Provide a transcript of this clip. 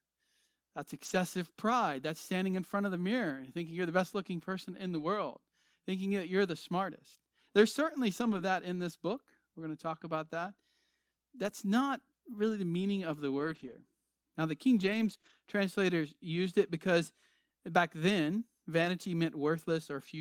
That's excessive pride. That's standing in front of the mirror and thinking you're the best looking person in the world, thinking that you're the smartest. There's certainly some of that in this book. We're going to talk about that. That's not really the meaning of the word here. Now, the King James translators used it because back then, vanity meant worthless or